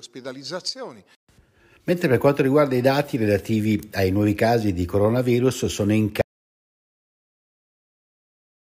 ospedalizzazioni, Mentre per quanto riguarda i dati relativi ai nuovi casi di coronavirus sono in